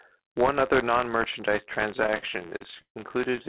One other nonmerchandise transaction is included